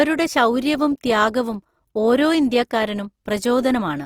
അവരുടെശൗര്യവും, ത്യാഗവുംഓരോഇന്ത്യാക്കാരനും പ്രചോദനമാണ്.